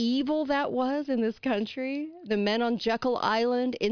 evil that was in this country, the men on Jekyll Island